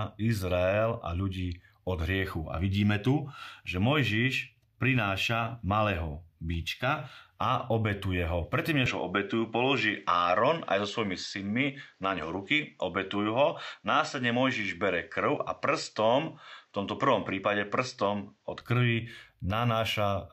Izrael a ľudí od hriechu. A vidíme tu, že Mojžiš prináša malého bíčka a obetuje ho. Predtým, než ho obetujú, položí Áron aj so svojimi synmi na ňo ruky, obetujú ho. Následne Mojžiš bere krv a prstom, v tomto prvom prípade prstom od krvi, nanáša, e,